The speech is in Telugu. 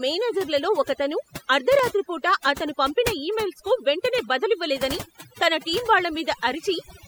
మేనేజర్లలో ఒకతను అర్ధరాత్రి పూట అతను పంపిన ఇమెయిల్స్కు వెంటనే బదులివ్వలేదని తన టీం వాళ్ళమీద అరిచి,